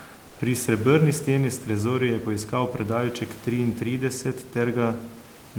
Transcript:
Pri srebrni steni s trezorji je poiskal predalček triintrideset ter ga